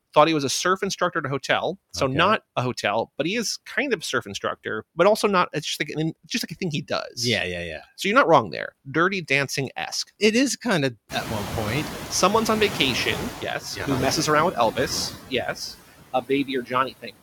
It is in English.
thought he was a surf instructor at a hotel. So okay. not a hotel, but he is kind of a surf instructor, but also not. It's just like an, it's just like a thing he does. Yeah, yeah, yeah. So you're not wrong there. Dirty Dancing esque. It is kind of at one point. Someone's on vacation, yes, uh-huh. who messes around with Elvis, yes, a baby or Johnny thing,